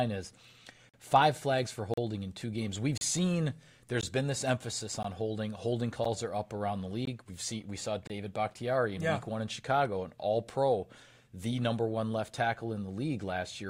is five flags for holding in two games. We've seen there's been this emphasis on holding. Holding calls are up around the league. We've seen we saw David Bakhtiari in yeah. week one in Chicago, an all pro, the number one left tackle in the league last year,